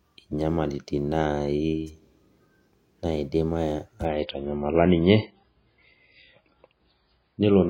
nyamalitin nai nadim aitanyamala ninye, nelo